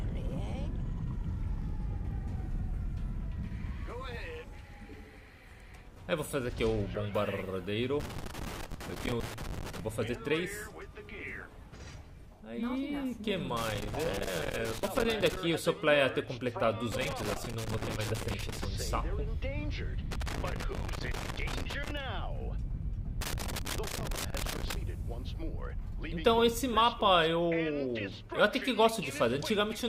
Eu vou fazer aqui o bombardeiro. Eu tenho. Eu vou fazer três. Aí, que mais? É, vou fazer ainda aqui o supply até completar 200, assim não vou ter mais essa encheção de saco. danger então esse mapa eu eu até que gosto de fazer. Antigamente eu